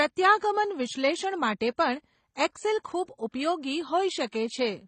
પ્રત્યાગમન વિશ્લેષણ માટે પણ એક્સેલ ખૂબ ઉપયોગી હોઈ શકે છે.